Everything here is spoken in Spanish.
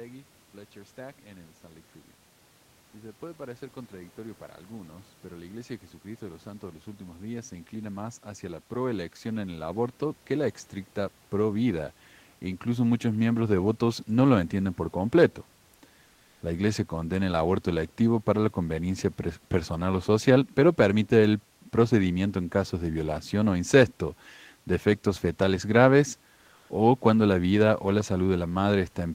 Peggy Fletcher Stack en el Salt Lake Tribune. Dice, puede parecer contradictorio para algunos, pero la Iglesia de Jesucristo de los Santos de los últimos días se inclina más hacia la proelección en el aborto que la estricta provida, e incluso muchos miembros devotos no lo entienden por completo. La Iglesia condena el aborto electivo para la conveniencia personal o social, pero permite el procedimiento en casos de violación o incesto, defectos fetales graves, o cuando la vida o la salud de la madre está en